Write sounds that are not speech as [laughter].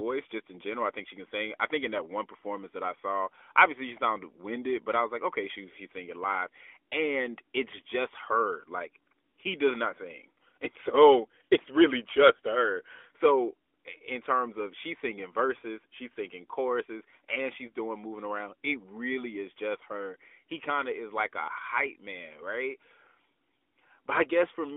voice just in general. I think she can sing. I think in that one performance that I saw, obviously she sounded winded, but I was like, okay, she's she's singing live, and it's just her. Like he does not sing, [laughs] and so it's really just her. So in terms of she's singing verses, she's singing choruses, and she's doing moving around. It really is just her. He kind of is like a hype man, right? But I guess for